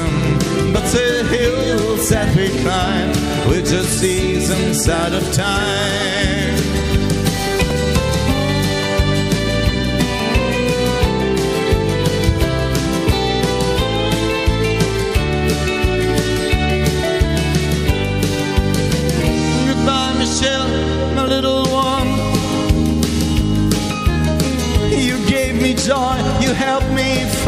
but the hills that we climb were just seasons out of time. you help me